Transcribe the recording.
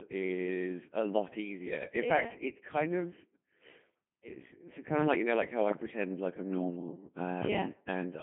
is a lot easier. In yeah. fact, it's kind of it's, it's kind of like you know like how I pretend like I'm normal. Um, yeah. And